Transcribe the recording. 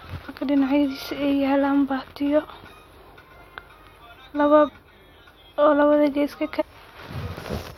halka dinac yadiso ayalan batiyo lawo oo lawada gaas kaa